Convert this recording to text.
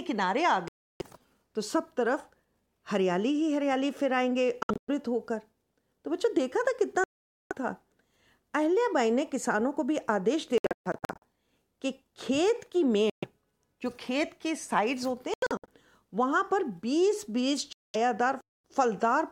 किनारे आ तो सब तरफ हरियाली ही हरियाली फिर आएंगे अंकुरित होकर तो बच्चों देखा था कितना था अहल्या बाई ने किसानों को भी आदेश दे रखा था कि खेत की मेण जो खेत के साइड्स होते हैं ना वहाँ पर बीस बीस छायादार फलदार